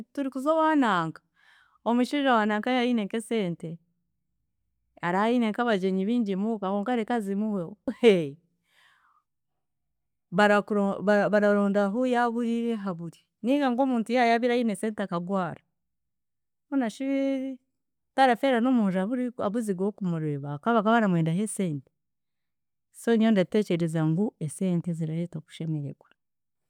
turikuza owaananka, omushiija wa nanka ya aine nk'esente, ara aine nk'abagyenyi bingi muuka konka reka zimuhweho, barakuronda, bararonda ahi yaabure. Ninga nk'omuntu ya yaayaabiire aine esente akagwara, honashi tarafeera n'omunju aburi abuzigwe ow'okumureeba ahakuba baka baramwendaho esente so nyowe ndateekyereeza ngu esente ziraareeta okushemeregwa.